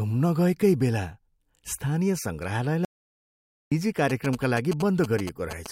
घुम्न गएकै बेला स्थानीय सङ्ग्रहालयलाई निजी कार्यक्रमका लागि बन्द गरिएको रहेछ।